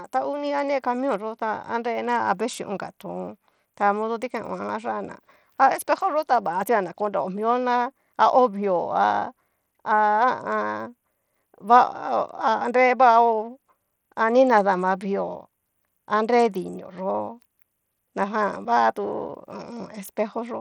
ta ngu ni ne camion yó ta nrena a vexhí inkatón, ta modo dikuan nguan a yana, espejo yo ta vatua na konreo mio na a ovio, ha ha a an. va ho a nrevaho ani nadama vio, a nre dinio yó, najan va tu ha a an espejo yó.